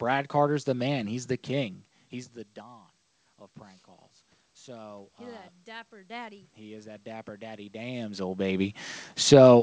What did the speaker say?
Brad Carter's the man. He's the king. He's the Don of prank calls. So he's uh, that dapper daddy. He is that dapper daddy damsel, baby. So